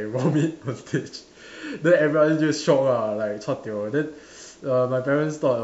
I vomit on stage then everyone just shock lah like chua tio then err my parents thought it